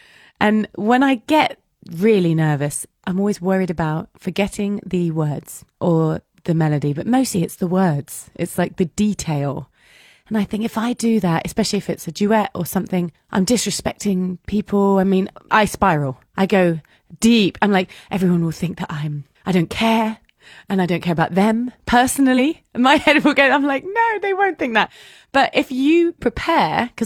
And when I get really nervous, I'm always worried about forgetting the words or the melody, but mostly it's the words. It's like the detail. And I think if I do that, especially if it's a duet or something, I'm disrespecting people. I mean, I spiral. I go deep. I'm like, everyone will think that I'm, I don't care and I don't care about them personally. My head will go, I'm like, no, they won't think that. But if you prepare, because